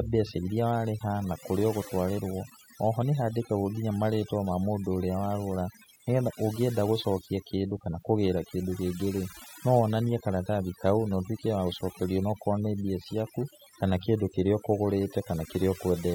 mbeca iria warĩha na kũrĩa ũgũtwarĩrwo, oho nĩ wandĩkagwĩrwo nginya marĩtwa ma mũndũ ũríĩ wagũra, ũngĩenda gũcokia kĩndũ kana kũgĩra kĩndũ kĩngĩ rĩ, no wonanie karatathi na ũtuĩke wa gũcokerio, okorwo nĩ mbia ciaku kana kĩndũ kĩrĩa ũkũgũrĩte kana kĩria ũkwendetie.